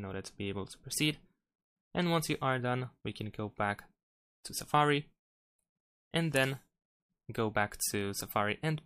order to be able to proceed. And once you are done, we can go back to Safari and then go back to Safari and